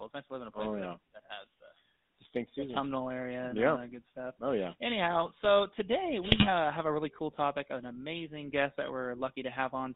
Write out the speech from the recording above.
It's nice to live in a oh, place oh, yeah. that, has the distinct seasons. autumnal area and yeah. all that good stuff. Oh yeah. Anyhow, so today we have a really cool topic, an amazing guest that we're lucky to have on